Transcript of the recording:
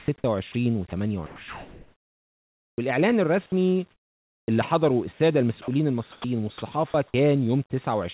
26 و28 نوفمبر والاعلان الرسمي اللي حضروا السادة المسؤولين المصريين والصحافة كان يوم 29